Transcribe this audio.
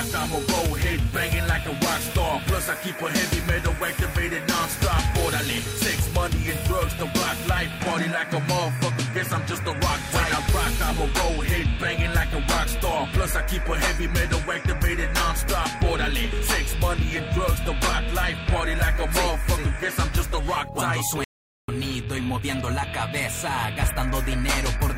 I'm a roll hit, banging like a rock star. Plus, I keep a heavy metal activated non-stop. Orderly, sex, money, and drugs to rock life. Party like a motherfucker, guess I'm just a rock type. When I rock, I'm a roll hit, banging like a rock star. Plus, I keep a heavy metal activated non-stop. Orderly, sex, money, and drugs to rock life. Party like a motherfucker, guess I'm just a rock type. Cuando suena sonido y moviendo la cabeza, gastando dinero por